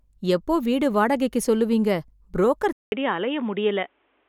எப்போ வீடு வாடகைக்கு சொல்லுவீங்க புரோக்கர் தேடி அலைய முடியல